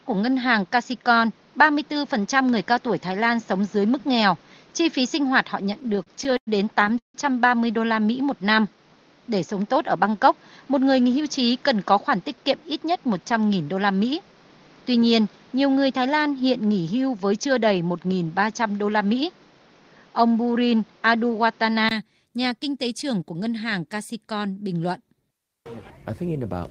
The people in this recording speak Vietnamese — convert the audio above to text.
của ngân hàng Casicon, 34% người cao tuổi Thái Lan sống dưới mức nghèo, chi phí sinh hoạt họ nhận được chưa đến 830 đô la Mỹ một năm. Để sống tốt ở Bangkok, một người nghỉ hưu trí cần có khoản tiết kiệm ít nhất 100.000 đô la Mỹ. Tuy nhiên, nhiều người Thái Lan hiện nghỉ hưu với chưa đầy 1.300 đô la Mỹ. Ông Burin Aduwatana, nhà kinh tế trưởng của ngân hàng Casicon, bình luận.